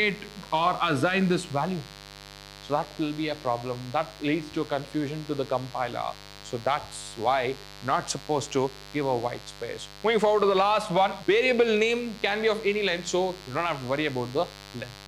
or assign this value? So that will be a problem. That leads to confusion to the compiler. So that's why not supposed to give a white space. Moving forward to the last one, variable name can be of any length. So you don't have to worry about the length.